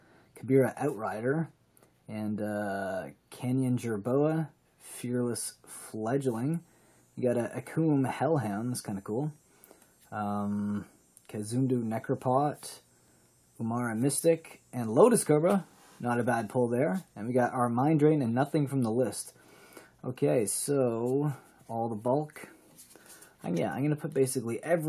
Kabira Outrider, and uh, Canyon Jerboa, Fearless Fledgling. You got a Akoum Hellhound, that's kind of cool. Um, Kazandu Nectarpot, Umara Mystic, and Lotus Cobra. Not a bad pull there. And we got our Mind Drain and nothing from the list. Okay, so all the bulk. And yeah, I'm going to put basically